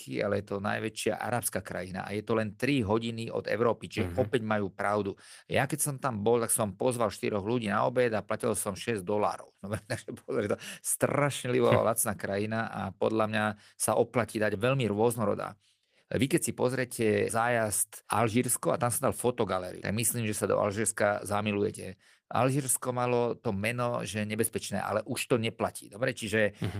ale je to najväčšia arabská krajina a je to len 3 hodiny od Európy, čiže uh-huh. opäť majú pravdu. Ja keď som tam bol, tak som pozval 4 ľudí na obed a platil som 6 dolárov. No, takže pozri, to strašne lacná krajina a podľa mňa sa oplatí dať veľmi rôznorodá. Vy keď si pozrete zájazd Alžírsko a tam sa dal fotogalériu, tak myslím, že sa do Alžírska zamilujete. Alžírsko malo to meno, že nebezpečné, ale už to neplatí. Dobre, čiže uh-huh.